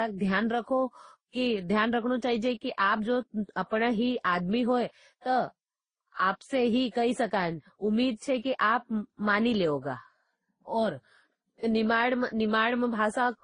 ध्यान रखो, ध्यान रखनो चाहिए कि आप अपना ही आदमी होई तो आपसे ही कही सकायें। उम्मीद छे कि आप मानी लेओगा और निमाडी